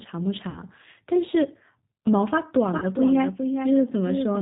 长不长，但是毛发短不应该就是怎么说